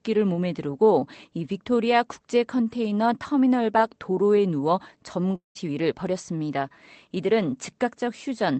국기를 몸에 두르고 이 빅토리아 국제 컨테이너 터미널 밖 도로에 누워 점거 시위를 벌였습니다. 이들은 즉각적 휴전,